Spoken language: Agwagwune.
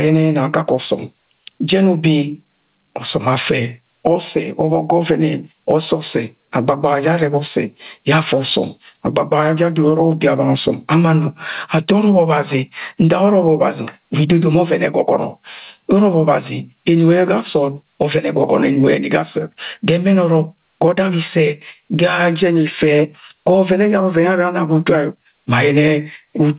ayẹnẹ na akakẹ ọsọm. Jẹn ubi ọsọm afẹ, ọgẹ, ọbọk ọvẹvẹn ọsẹsẹ, gbagagbaga aja arẹbẹ ọsẹ ye̱ afẹ ọsọm. Agbagagbaga yẹ aja adoro ọrọk ubi abanga ọsọm ama na Ato ọrọbọ Ọbazi, ga ntak ọrọbọ Obazi wa idodomi ọvẹn ẹgọgọno. Ọrọbọ enugo yẹ ga sọọd, ọvẹn egogono enugo yẹni ga sọọd. Ga e̠mẹn ọrọk, ga ọdak isẹ, ga jẹn ife, ga ọvẹn ẹjara ọ̣̣̣vẹn yẹ anara ga utu ayo, ma ayẹnẹ